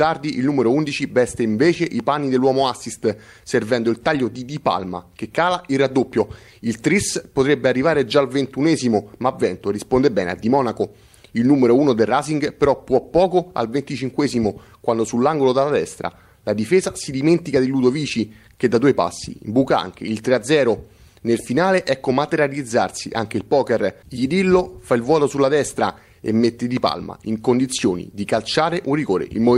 tardi il numero 11 veste invece i panni dell'uomo assist servendo il taglio di Di Palma che cala il raddoppio. Il Tris potrebbe arrivare già al ventunesimo ma Vento risponde bene a Di Monaco il numero uno del Racing, però può poco al 25 quando sull'angolo dalla destra la difesa si dimentica di Ludovici che da due passi imbuca anche il 3-0. Nel finale ecco materializzarsi anche il poker. Girillo fa il vuoto sulla destra e mette Di Palma in condizioni di calciare un rigore in